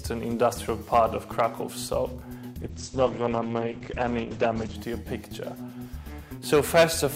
eastern industrial part of Krakow, so it's not gonna make any damage to your picture. So first of